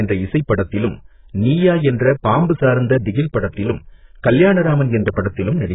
என்ற இசைப் படத்திலும், நீயா என்ற பாம்பு சார்ந்த திகில் படத்திலும், கல்யாணராமன் என்ற படத்திலும்